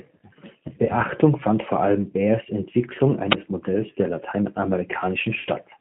Beachtung fand vor allem Bährs Entwicklung eines Modells der lateinamerikanischen Stadt.